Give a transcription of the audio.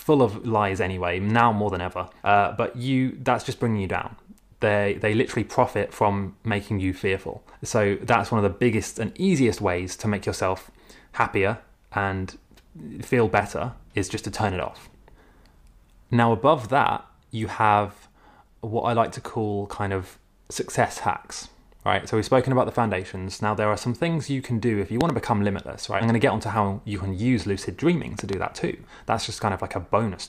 full of lies anyway, now more than ever. Uh, but you, that's just bringing you down. They, they literally profit from making you fearful. So that's one of the biggest and easiest ways to make yourself happier and feel better is just to turn it off. Now, above that, you have what I like to call kind of success hacks. Right, so we've spoken about the foundations. Now there are some things you can do if you want to become limitless, right? I'm going to get onto how you can use lucid dreaming to do that too. That's just kind of like a bonus